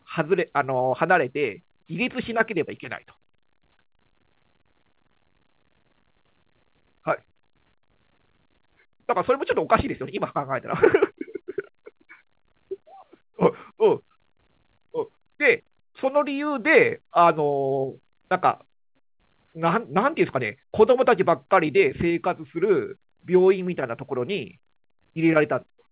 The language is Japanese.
外れ、あのー離れて自立しなければいけないと。はい。だからそれもちょっとおかしいですよね、今考えたら。うんうんうん、で、その理由で、あのーなんか、なん、なんていうんですかね、子供たちばっかりで生活する病院みたいなところに入れられたんで